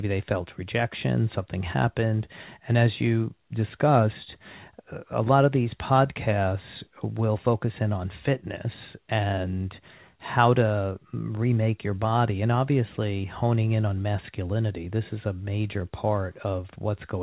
they felt rejection, something happened. And as you discussed, uh, a lot of these podcasts will focus in on fitness and how to mm, remake your body and obviously honing in on masculinity. This is a major part of what's going